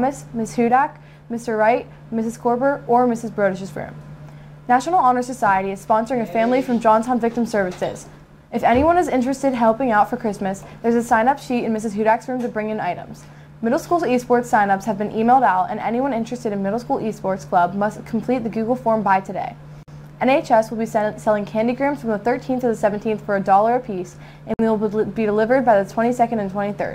Thomas, Ms. Hudak, Mr. Wright, Mrs. Corber, or Mrs. Brodish's room. National Honor Society is sponsoring a family from Johnstown Victim Services. If anyone is interested helping out for Christmas, there's a sign-up sheet in Mrs. Hudak's room to bring in items. Middle school esports sign-ups have been emailed out, and anyone interested in middle school esports club must complete the Google form by today. NHS will be selling candygrams from the 13th to the 17th for a dollar apiece, and they will be delivered by the 22nd and 23rd.